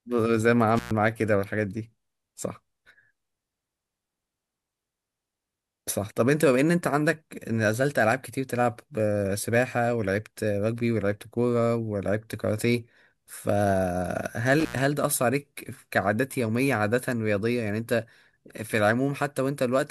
زي ما عمل معاك كده والحاجات دي صح صح طب انت بما ان انت عندك نزلت العاب كتير تلعب آه، سباحة ولعبت رجبي ولعبت كورة ولعبت كاراتيه فهل هل ده اثر عليك كعادات يومية عادة رياضية يعني انت في العموم حتى وانت الوقت